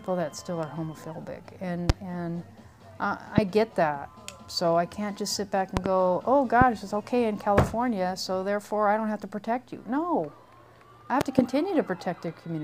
that still are homophobic, and, and I, I get that. So I can't just sit back and go, oh gosh, it's okay in California, so therefore I don't have to protect you. No, I have to continue to protect their community